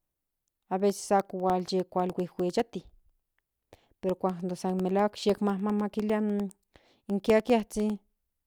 aveces ako kualjuejueichati pero cuando pus amo melahuak yikmamakilia in kiakiazhin